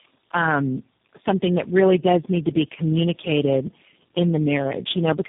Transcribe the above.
um, something that really does need to be communicated in the marriage, you know,